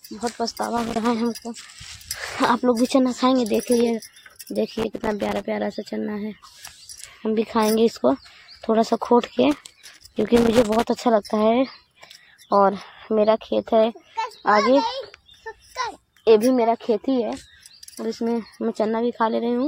बहुत पछतावा हो रहा है हमको आप लोग भी चना खाएंगे देखिए देखिए कितना प्यारा प्यारा सा चना है हम भी खाएंगे इसको थोड़ा सा खोट के क्योंकि मुझे बहुत अच्छा लगता है और मेरा खेत है आगे ये भी मेरा खेती है और इसमें मैं चना भी खा ले रही हूँ